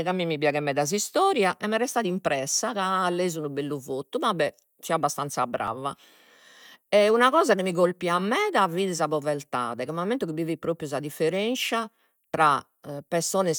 ca a mia mi piaghet meda s'istoria e m'est restada impressa ca leesi unu bellu votu, va bè, fio abbastanza brava. E una cosa chi mi colpiat meda fit sa povertade ca m'ammento chi fit propriu sa differenscia tra pessones